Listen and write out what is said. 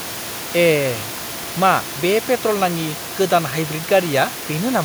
ए! मा बे पेट्र'ल नाङि गोदान हाइब्रिड गारिया बेनो